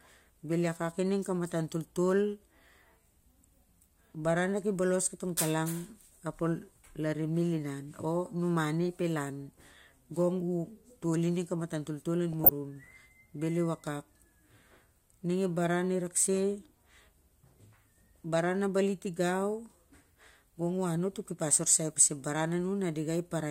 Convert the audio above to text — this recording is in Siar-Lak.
bel i akak ining kamatan toltol baran na ki bolos katongtalang ol larim i el inan o numau i ap el an gong u toi i ning kamatan toltol an murun beli wakak ning ep baran i rak se baran na bali tigou gong u anot i kepas orsai pas ep baran a nuni na ding i para